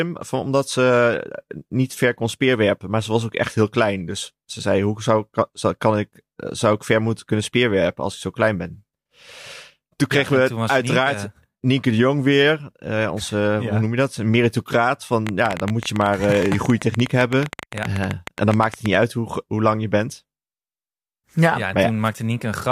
Gim, van, omdat ze eh, niet ver kon speerwerpen. Maar ze was ook echt heel klein. Dus ze zei, hoe zou, kan, ik, zou ik ver moeten kunnen speerwerpen als ik zo klein ben? Toen kregen we uiteraard Nienke. de Jong weer. Eh, onze, hoe noem je dat? meritocraat. Van, ja, dan moet je maar uh, je goede techniek hebben. Ja. en dan maakt het niet uit hoe, hoe lang je bent. Ja, en toen maakte Nienke een grap